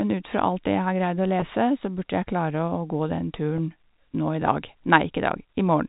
Men ut fra alt det jeg har greid å lese, så burde jeg klare å gå den turen nå i dag nei ikke i dag, imorgen.